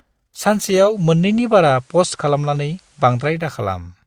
सानसेयाव मोननैनि बारा प'स्ट खालामनानै बांद्राय दाखालाम।